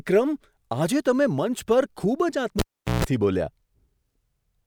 વિક્રમ! આજે તમે મંચ પર ખૂબ જ આત્મવિશ્વાસથી બોલ્યા.